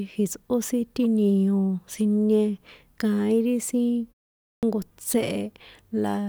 jitsꞌó sin nio sinie kaín ri sin ṭónkotsé ee, la